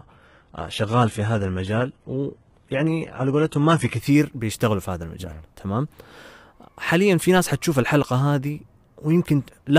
آه، شغال في هذا المجال ويعني على قولتهم ما في كثير بيشتغلوا في هذا المجال نعم. تمام حاليا في ناس حتشوف الحلقه هذه ويمكن